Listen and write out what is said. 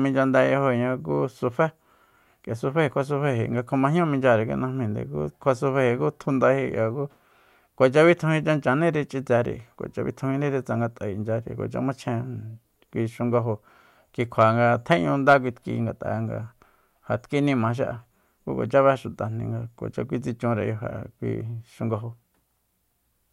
minchyande yajoñá ku sufé k'ia sufú kjua sufeji nga kjuma jñú minchyare kui najmi ku kjuasufeji ku tjundaji k'ia ku kuacha bitjujin chanchaníri ch'itseri ayi kuacha bitjujiniri tsanga t'ae inchyari kuacha machjen kui xungajo kikju nga tjéñu nda kui tki ngat'a'e nga ja tki nima xi'a ku kuacha bé xutajni nga kuacha kitsichunre yajo'e ja kui xungajo